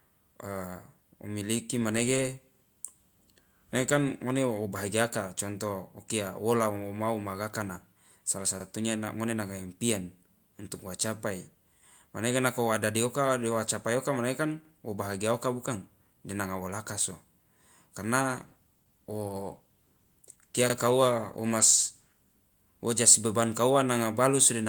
o miliki manege ne kan ngone wo o bahagiaka, contoh o kia wola wo mau ma gakana salah satunya na- ngone nanga impian untuk wa capai manege nako wa dadi oka de wa capai oka mane kan wo bahagiaoka bukang de nanga wolaka so, karena wo kia ka ua wo mas wo ja si beban ka ua nanga balus de